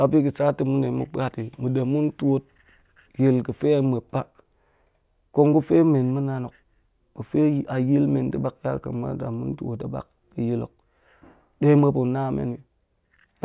abiga̱ satoo ma̱ de ma̱ baati, ma̱ tuot nyil ga̱ fe amme ba, kong ga̱ fe men ma̱ nan ho ga̱ fe a yilmen ta̱ bak, ma̱n tuot a bak ka yil hok ɗe mwop ga̱ na men i. La